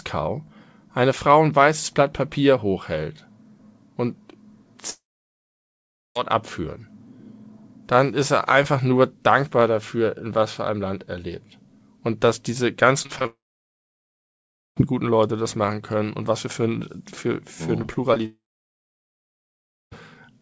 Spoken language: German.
Moskau eine Frau ein weißes Blatt Papier hochhält und zehn sofort abführen, dann ist er einfach nur dankbar dafür, in was für einem Land er lebt und dass diese ganzen Verrückten guten Leute das machen können und was wir für, ein, für, für eine oh. Pluralität